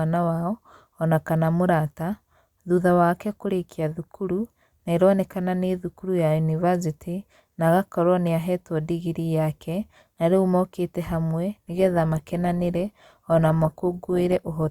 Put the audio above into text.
mwana wao ona kana mũrata, thutha wake kũrĩkia thukuru na ĩronekana nĩ thukuru ya yunibacĩtĩ na agakorwo nĩ ahetwo ndigirii yake narĩu mokĩte hamwe nĩgetha makenanĩre, ona makũngũĩre